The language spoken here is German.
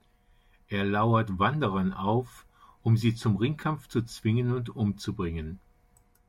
Er lauert Wanderern auf, um sie zum Ringkampf zu zwingen und umzubringen.